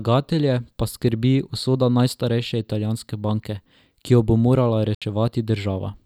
Vlagatelje pa skrbi usoda najstarejše italijanske banke, ki jo bo morala reševati država.